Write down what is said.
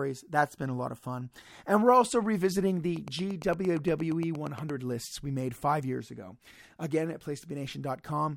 That's been a lot of fun. And we're also revisiting the GWWE 100 lists we made five years ago. Again, at placetobenation.com.